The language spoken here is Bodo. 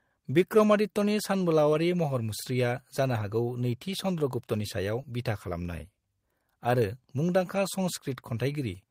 विक्रमादित्यनि सानबोलावारि महर मुस्रिआ जानो हागौ नैथि चन्द्रगुप्तनि सायाव बिथा खालामनाय, आरो मुंदांखा संस्कृत खनथाइगिरि